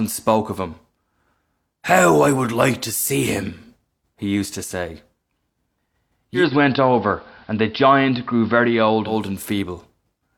spoke of him. How I would like to see him, he used to say. Years went over, and the giant grew very old and feeble.